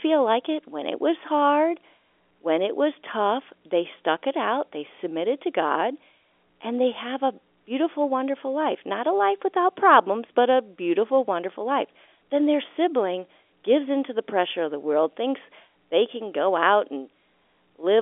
feel like it, when it was hard, when it was tough, they stuck it out, they submitted to God, and they have a beautiful, wonderful life. Not a life without problems, but a beautiful, wonderful life. Then their sibling gives into the pressure of the world, thinks they can go out and live